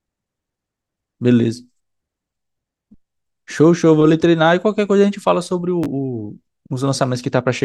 Beleza. Show, show. Vou ali treinar e qualquer coisa a gente fala sobre o, o- os lançamentos que tá para